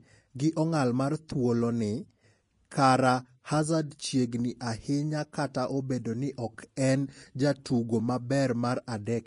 gi ong'ala mar thuolo ni, kara Hazard chiegni ahinya kata obedo ni ok en jatugo maber mar adek